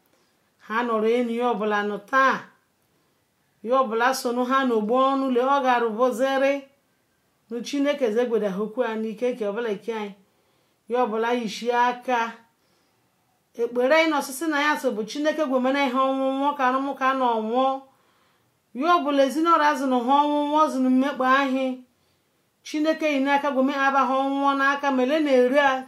nhan a nario yobola tan yoba sorou nu nhan nobonu ikeka chineke chineke ya go dan kware obola nu iken ekpere yan nuisi ma ayan son chineke gumenaw nhai wonwon ka rumuyin nu won yin nwon zinu howon won zinu nmekpa hen chineke guhuma nu aker bama dey na ral ral